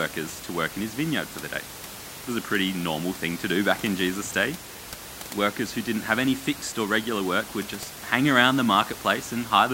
workers to work in his vineyard for the day. It was a pretty normal thing to do back in Jesus' day. Workers who didn't have any fixed or regular work would just hang around the marketplace and hire